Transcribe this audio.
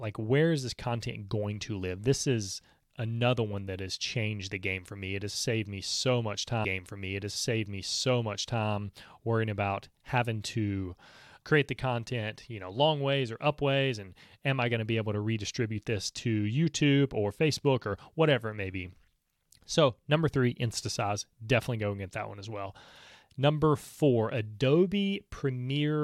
Like, where is this content going to live? This is another one that has changed the game for me. It has saved me so much time worrying about having to create the content, you know, long ways or up ways, and am I going to be able to redistribute this to YouTube or Facebook or whatever it may be. So, number three, InstaSize. Definitely go and get that one as well. Number four, Adobe Premiere